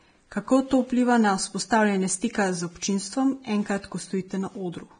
Kako to vpliva na vzpostavljanje stika z občinstvom, enkrat ko stojite na odru?